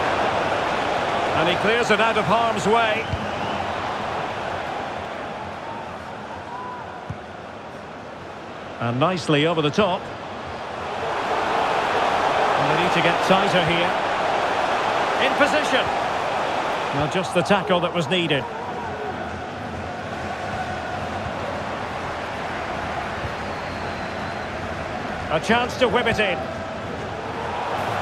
And he clears it out of harm's way. And nicely over the top. And they need to get tighter here. In position. Now just the tackle that was needed. A chance to whip it in.